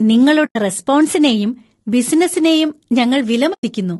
നിങ്ങളുടെ റെസ്പോൺസിനെയും ബിസിനസ്സിനെയും ഞങ്ങൾ വിലമതിക്കുന്നു.